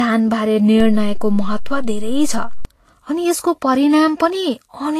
दानबारे निर्णयको महत्त्व धेरै छ अनि यसको परिणाम पनि